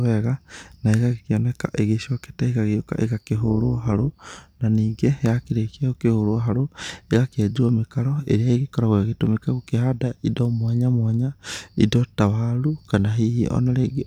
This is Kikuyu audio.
wega na ĩgakĩoneka ĩcokete ĩgoka ĩkahũrwo harũ. Na ningĩ yakirĩkia gũkĩhũrwo harũ, ĩgakĩenjwo mĩtaro ĩrĩa ĩgĩkoragwo ĩgĩtũmĩka gũkĩhanda indo mwanya mwanya. Indo ta waru kana hihi ona rĩngĩ